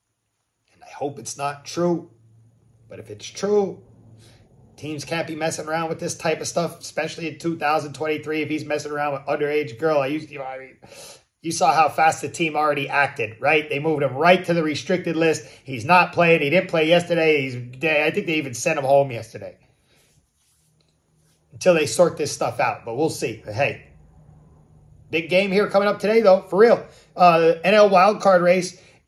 hope it's not true. But if it's true, teams can't be messing around with this type of stuff, especially in 2023. If he's messing around with underage girl, I used, you know, I mean, you saw how fast the team already acted, right? They moved him right to the restricted list. He's not playing. He didn't play yesterday. He's, I think they even sent him home yesterday until they sort this stuff out. But we'll see. But hey, big game here coming up today, though, for real. Uh, NL wildcard race